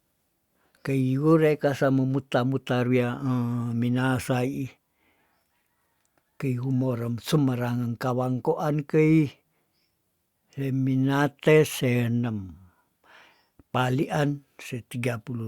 keiure kasa memuta- mutar wia minahasa iih kei humorem semerangan kawangkoan kei, e minate senem palian se tiga puluh